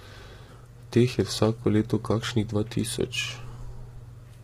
Teh je vsako leto kakšnih dva tisoč.